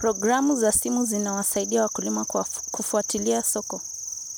Programu za simu zinawasaidia wakulima kufuatilia soko.